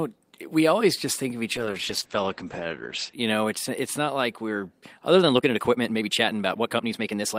we always just think of each other as just fellow competitors. You know, it's it's not like we're other than looking at equipment and maybe chatting about what company's making this